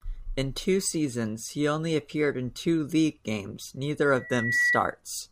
In two seasons, he only appeared in two league games, neither of them starts.